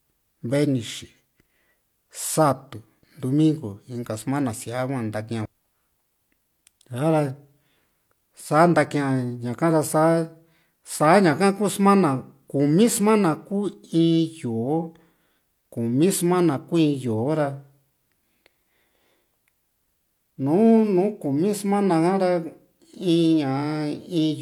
venixi, satu, ndumingu inka sumana siaa hua ntakia sa´ra saa ntakia ña´ka saa saa ñaka ku sumana kumi sumana kuu in yó´o kumi sumana kuu in yó´ra nùù nu Kimi sumana ha´ra in ña in